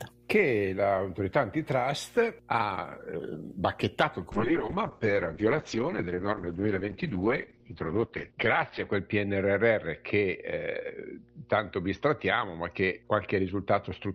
Che l'autorità antitrust ha eh, bacchettato il Comune di Roma per violazione delle norme del 2022 introdotte grazie a quel PNRR che eh, tanto bistrattiamo ma che qualche risultato